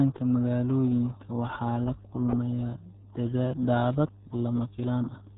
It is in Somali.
magaalooyinka waxaa la kulmaya daadad lama filaan ah.